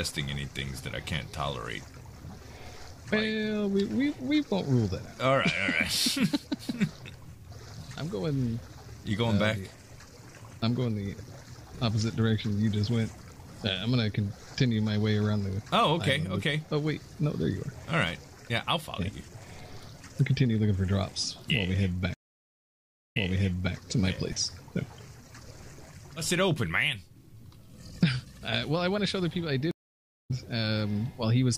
any things that I can't tolerate. Like, well, we, we, we won't rule that out. All right, all right. I'm going. You going uh, back? I'm going the opposite direction you just went. Uh, I'm gonna continue my way around the. Oh, okay, island. okay. Oh wait, no, there you are. All right, yeah, I'll follow yeah. you. We'll continue looking for drops yeah. while we head back to my yeah. place. let What's it open, man? uh, well, I want to show the people I did um, while he was